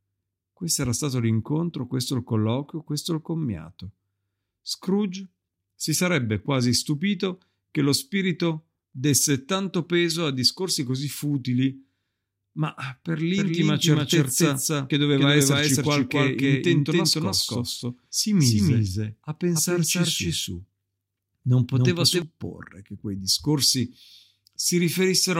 Questo era stato l'incontro, questo il colloquio, questo il commiato. Scrooge si sarebbe quasi stupito che lo spirito desse tanto peso a discorsi così futili, ma per l'intima certezza che doveva esserci qualche intento nascosto, si mise a pensarci su. Non poteva supporre che quei discorsi si riferissero